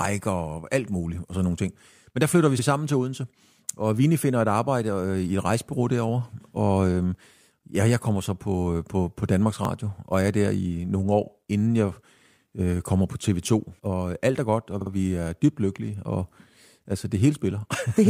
strejker og alt muligt, og sådan nogle ting. Men der flytter vi sammen til Odense, og Vini finder et arbejde øh, i et rejsbureau derovre, og øh, ja, jeg kommer så på, øh, på, på Danmarks Radio, og er der i nogle år, inden jeg øh, kommer på TV2, og alt er godt, og vi er dybt lykkelige, og altså, det hele spiller. Det